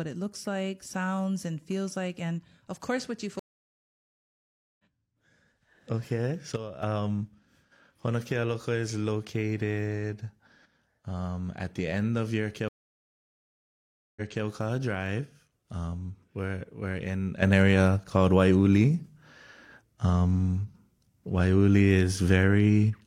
what it looks like, sounds and feels like, and of course, what you folks Okay, so um, Honokealoko is located um, at the end of your Keaukaha Drive. Um, we're, we're in an area called Waiuli. Um, Waiuli is very